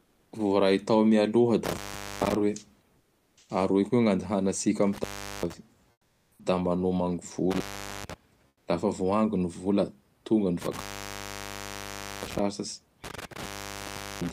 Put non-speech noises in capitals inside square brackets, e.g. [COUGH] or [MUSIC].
[NOISE] Vô ray tao mialoha hoe [NOISE] aroy koa gn' andehanatsika [NOISE] am avy; da magnoma gny vola. Laha fa voahango gny vola, tonga gny fialahatsatsatsy;